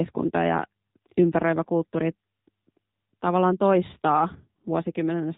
yhteiskunta ja ympäröivä kulttuuri tavallaan toistaa vuosikymmenestä